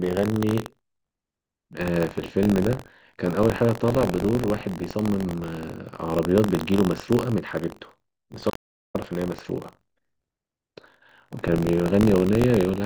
بيغني آه، في الفيلم ده كان اول حاجه طالع بدور واحد بيصمم آه، عربيات بتجيله مسروقه من حبيبته بس هو يعرف ان هي مسروقه وكان بيغني اغنيه يقول